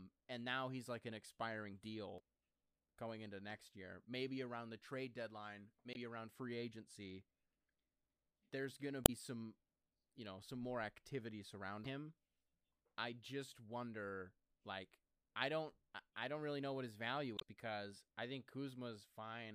and now he's like an expiring deal going into next year, maybe around the trade deadline, maybe around free agency. There's going to be some, you know, some more activity surrounding him. I just wonder like I don't I don't really know what his value because I think Kuzma's fine,